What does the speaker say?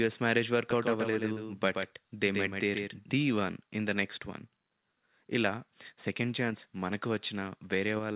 Previous marriage work out అవ్వలేదు. But they met there the one in the next one. ఇలా second chance మనకు వచ్చినా, వేరే వాళ్ళ